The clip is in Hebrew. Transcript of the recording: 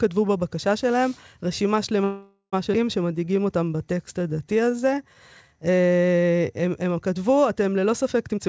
כתבו בבקשה שלהם רשימה שלמה של נושאים שמדאיגים אותם בטקסט הדתי הזה. אה, הם, הם כתבו, אתם ללא ספק תמצאו